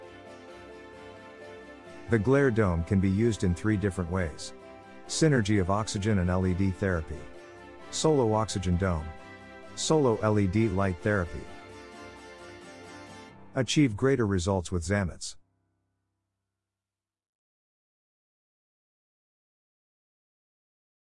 The glare dome can be used in three different ways. Synergy of oxygen and LED therapy. Solo Oxygen Dome. Solo LED Light Therapy. Achieve greater results with Zemits.